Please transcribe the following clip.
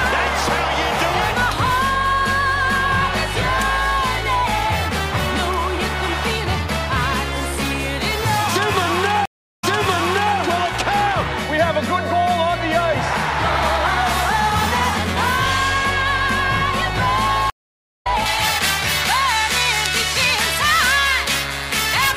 good ball on the ice. New